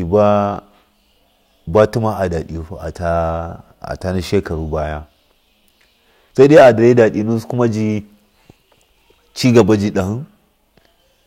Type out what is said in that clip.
ba, ba tima amfaniyu atana baya atana shekaru baga saidai adore daɗinu sikume cigaba ji d’ahɨ